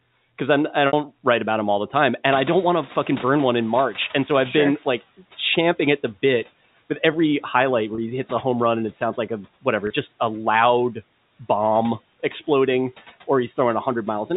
Because I don't write about him all the time. And I don't want to fucking burn one in March. And so I've sure. been like champing at the bit with every highlight where he hits a home run and it sounds like a whatever, just a loud bomb exploding or he's throwing 100 miles an